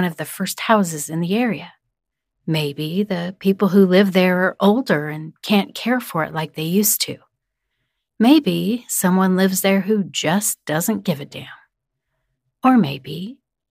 of the first houses in the area. Maybe the people who live there are older and can't care for it like they used to. Maybe someone lives there who just doesn't give a damn. Or maybe